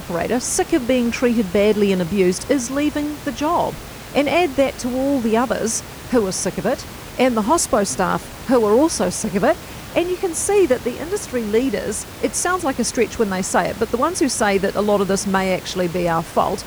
operator, sick of being treated badly and abused, is leaving the job. And add that to all the others who are sick of it, and the HOSPO staff who are also sick of it. And you can see that the industry leaders, it sounds like a stretch when they say it, but the ones who say that a lot of this may actually be our fault,